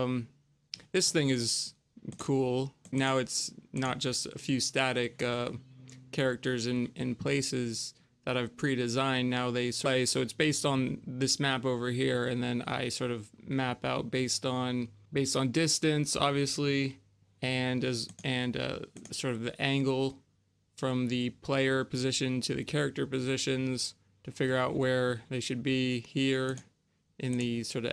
this thing is cool. Now it's not just a few static uh, characters in, in places that I've pre-designed. Now they sort display. So it's based on this map over here, and then I sort of map out based on based on distance, obviously, and as and uh, sort of the angle from the player position to the character positions to figure out where they should be here in the sort of